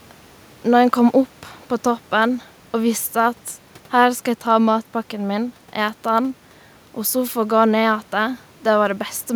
når en kom opp på toppen og visste at her skal jeg ta matpakken min, ete han, og så få gå ned att, det var det beste